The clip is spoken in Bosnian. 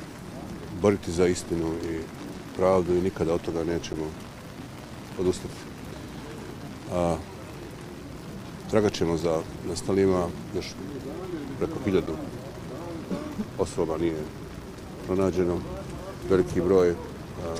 boriti za istinu i pravdu i nikada od toga nećemo odustati. Tragat ćemo za nastalima još preko hiljadu osoba nije pronađeno. Veliki broj